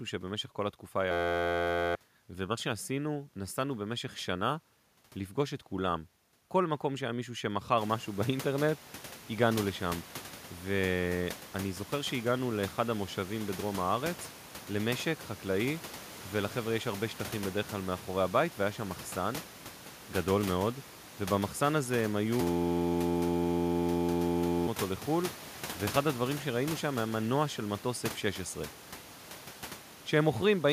שבמשך כל התקופה היה ומה שעשינו, נסענו במשך שנה לפגוש את כולם. כל מקום שהיה מישהו שמכר משהו באינטרנט, הגענו לשם. ואני זוכר שהגענו לאחד המושבים בדרום הארץ, למשק חקלאי, ולחבר'ה יש הרבה שטחים בדרך כלל מאחורי הבית, והיה שם מחסן גדול מאוד, ובמחסן הזה הם היו אותו לחו"ל, ואחד הדברים שראינו שם היה מנוע של מטוס F-16. שהם מוכרים